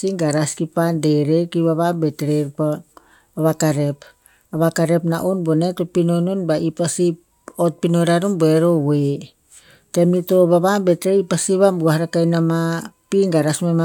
sih garas kipa deh rer ki vavabet rer pa vakarep. Vakarep na'on boneh to pino enon ba i pasi ott pino raro boer o hoe. Tem ito vavabet rer pasi vabuah rakah ina ma pi garas me ma